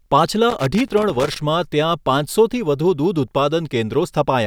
પાછલા અઢી ત્રણ વર્ષમાં ત્યાં પાંચસોથી વધુ દૂધઉત્પાદન કેન્દ્રો સ્થપાયાં